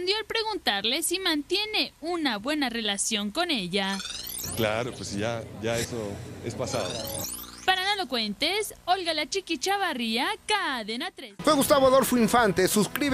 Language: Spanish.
al preguntarle si mantiene una buena relación con ella. Claro, pues ya, ya eso es pasado. Para no lo cuentes, Olga la Chiqui Chavarría, Cadena 3. Fue Gustavo Adolfo Infante, suscríbete